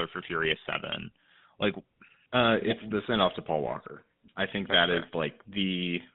for Furious Seven, like uh, it's the send off to Paul Walker. I think that fair. is like the.